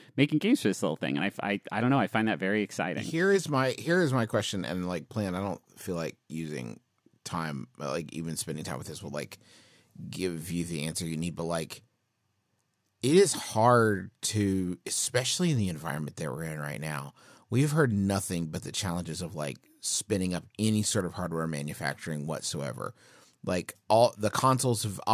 making games for this little thing, and I, I I don't know. I find that very exciting. Here is my here is my question, and like Plant. I don't feel like using time, uh, like even spending time with this, will like give you the answer you need. But like, it is hard to, especially in the environment that we're in right now. We've heard nothing but the challenges of like spinning up any sort of hardware manufacturing whatsoever. Like all the consoles have